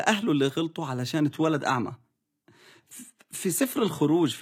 اهله اللي غلطوا علشان اتولد اعمى في سفر الخروج في